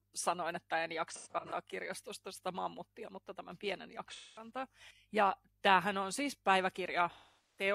sanoin, että en jaksa kantaa kirjastosta sitä mammuttia, mutta tämän pienen jaksoin kantaa. Ja tämähän on siis päiväkirja teos,